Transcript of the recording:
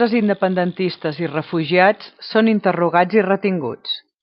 independentistes i refugiats són interrogats i retinguts.